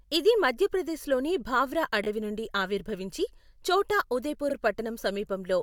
ఇది మధ్యప్రదేశ్లోని భావ్రా అడవి నుండి ఆవిర్భవించి ఛోటా ఉదేపూర్ పట్టణం సమీపంలో